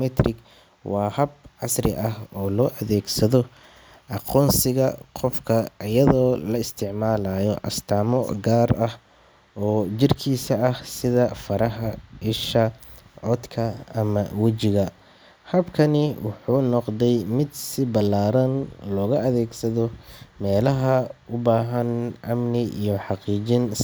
biometric waa hab casri ah oo loo adeegsado aqoonsiga qofka iyadoo la isticmaalayo astaamo gaar ah oo jirkiisa ah sida faraha, isha, codka ama wajiga. Habkani wuxuu noqday mid si ballaaran looga adeegsado meelaha u baahan amni iyo xaqiijin